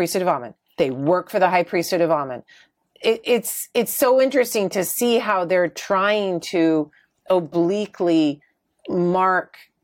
priesthood of Amun. They work for the high priesthood of Ammon. It, it's it's so interesting to see how they're trying to obliquely mark